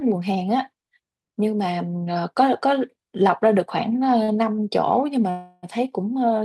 nguồn hàng á nhưng mà ờ, có có lọc ra được khoảng ờ, 5 chỗ nhưng mà thấy cũng ờ,